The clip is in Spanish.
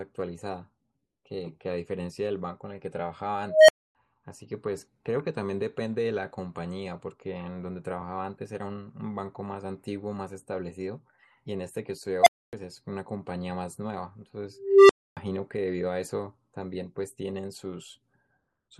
actualizada que, que a diferencia del banco en el que trabajaba Así que pues creo que también depende de la compañía, porque en donde trabajaba antes era un, un banco más antiguo, más establecido, y en este que estoy pues es una compañía más nueva. Entonces imagino que debido a eso también pues tienen sus